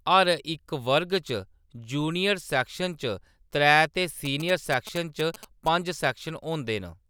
हर इक वर्ग च जूनियर सेक्शन च त्रै ते सीनियर सेक्शन च पंज सेक्शन होंदे न।